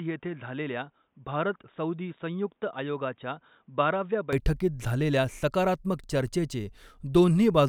येथे झालेल्या भारत सऊदी संयुक्त आयोगाच्या बाराव्या बैठकीत झालेल्या सकारात्मक चर्चेचे दोन्ही